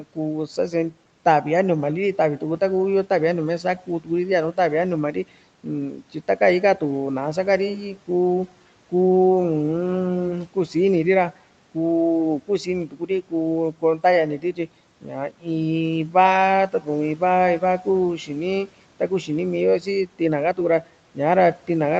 kuu sa´se ta´vi animali ri ta´vi tuku takuu yo ta´vi animae sakuturi yanu ta´vi anima ri ntyi taka ii taka tu ná´a saka ri ku ku uun kusiniri ra ku i´kusinitu ri kuu ko ntayaniri tyi ña iin vaa tatu´n ivaa iva kuu xini ri taku xini yo si tina katuura ña´ra tina